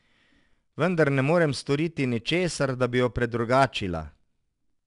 Vendar ne morem storiti ničesar, da bi jo predrugačila.